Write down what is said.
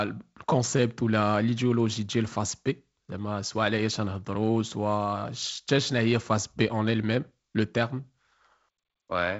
الكونسيبت ولا ليديولوجي ديال فاس بي زعما سوا على علاش غنهضروا سوا حتى شنو هي فاس بي اون ميم لو تيرم واي